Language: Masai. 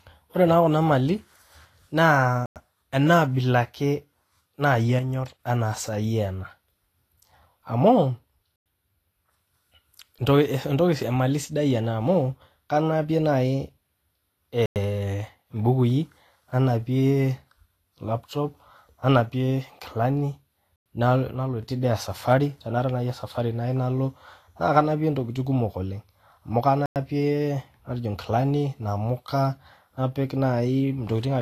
Ore naa kuna maali naa enaabila ake naii anyorr enaa sai ena, amau entoki emalii sidai ana amuu kanapie nai imbukui, nanapie laptop nana[ie enkilani nalotie sii esafari, tenaata nai esafari nayeu nalo naa kanapie ntokitin kumok oleng amu kanapie matejo inkilani, namuka, napik nai ntokitin ake